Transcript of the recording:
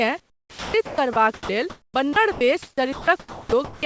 चित्रित करबाक लेल 'बन्नड़ वेश' चरित्रक उपयोग